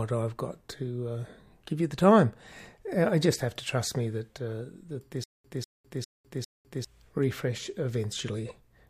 what I've got to uh, give you the time. Uh, I just have to trust me that uh, that this refresh eventually.